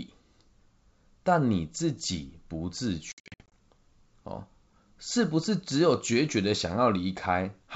但你自己不自觉哦，是不是只有决绝的想要离开，